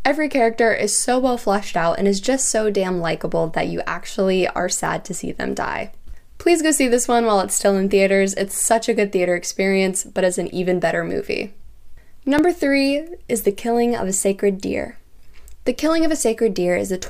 Every character is so well fleshed out and is just so damn likable that you actually are sad to see them die. Please go see this one while it's still in theaters. It's such a good theater experience, but it's an even better movie. Number three is The Killing of a Sacred Deer. The Killing of a Sacred Deer is a